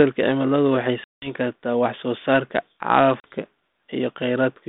cimiladu waxay kartaa wax soo saarka calafka iyo kheyraadka